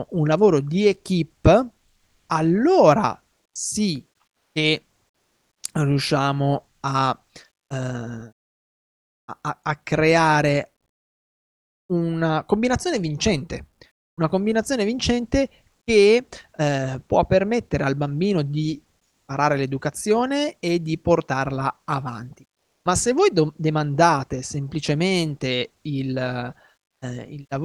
un lavoro di equip, allora sì che riusciamo a eh, a, a creare una combinazione vincente. Una combinazione vincente che eh, può permettere al bambino di imparare l'educazione e di portarla avanti. Ma se voi do- demandate semplicemente il, eh, il,